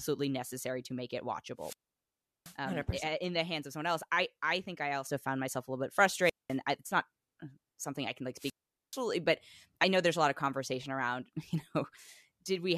absolutely necessary to make it watchable um, in the hands of someone else i i think i also found myself a little bit frustrated and I, it's not uh, something i can like personally but i know there's a lot of conversation around you know did we